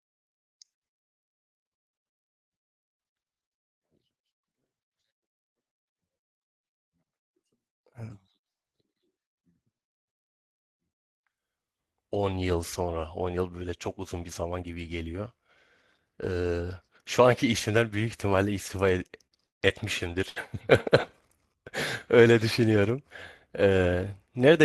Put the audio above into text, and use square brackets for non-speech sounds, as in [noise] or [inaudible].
10 yıl sonra, 10 yıl böyle çok uzun bir zaman gibi geliyor. Ee, şu anki işimden büyük ihtimalle istifa e- etmişimdir. [laughs] Öyle düşünüyorum. Ee, nerede